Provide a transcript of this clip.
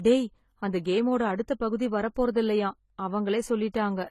டேய். அந்த கேமோட அடுத்தப் பகுதி வரப் போறதில்லையாம். அவங்களே சொல்லிட்டாங்க.